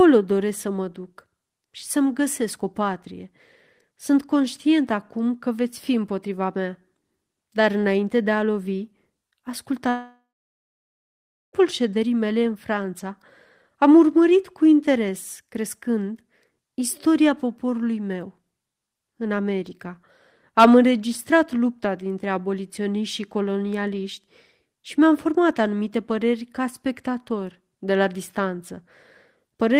doresc să mă duc și să-mi găsesc o patrie. Sunt conștient acum că veți fi împotriva mea, dar înainte de a lovi, Ascultați-mă! timpul șederii mele în Franța, am urmărit cu interes, crescând, istoria poporului meu. În America, am înregistrat lupta dintre aboliționiști și colonialiști și mi-am format anumite păreri ca spectator, de la distanță, păreri